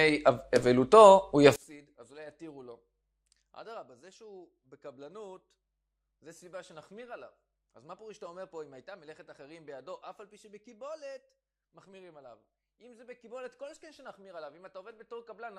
בימי אבלותו, הוא יפסיד, אז אולי יתירו לו. אדרבה, זה שהוא בקבלנות, זה סביבה שנחמיר עליו. אז מה פירוש שאתה אומר פה, אם הייתה מלאכת אחרים בידו, אף על פי שבקיבולת, מחמירים עליו. אם זה בקיבולת, כל שכן שנחמיר עליו. אם אתה עובד בתור קבלן,